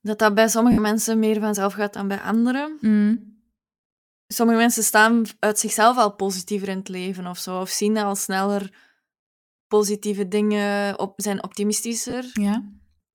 dat dat bij sommige mensen meer vanzelf gaat dan bij anderen. Mm. Sommige mensen staan uit zichzelf al positiever in het leven of zo, of zien al sneller positieve dingen, op, zijn optimistischer. Ja.